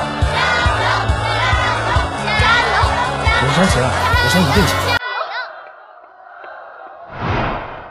加油！加油！加油！加油！加油！加山行，油！山一定行。